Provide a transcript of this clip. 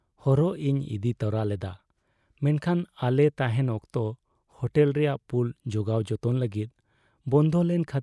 ᱦᱚᱨᱚᱜ ᱤᱧ ᱤᱫᱤ ᱛᱚᱨᱟ ᱞᱮᱫᱟ ᱢᱮᱱᱠᱷᱟᱱ ᱟᱞᱮ ᱛᱟᱦᱮᱱ ᱚᱠᱛᱚ ᱦᱳᱴᱮᱞ ᱨᱮᱭᱟᱜ ᱯᱩᱞ ᱡᱚᱜᱟᱣ ᱡᱚᱛᱚᱱ ᱞᱟᱹᱜᱤᱫ ᱵᱚᱱᱫᱚ ᱞᱮᱱ